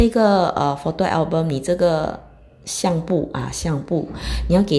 个呃 photo album，你这个相簿啊相簿，你要给